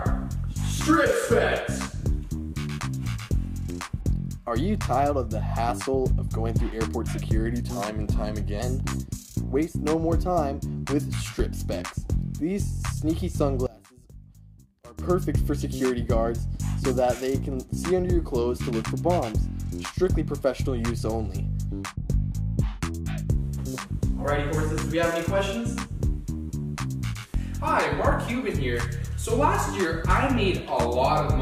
Strip specs. Are you tired of the hassle of going through airport security time and time again? Waste no more time with Strip Specs. These sneaky sunglasses are perfect for security guards so that they can see under your clothes to look for bombs. Strictly professional use only. Alrighty, horses, do we have any questions? Hi, Mark Cuban here. So last year, I made a lot of